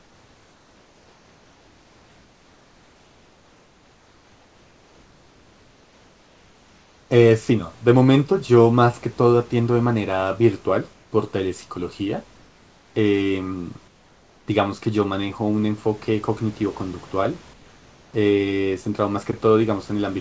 Eh, sí, no. De momento yo más que todo atiendo de manera virtual por telepsicología. Em, Digamos que yo manejo un enfoque cognitivo-conductual, eh, centrado más que todo, digamos, en el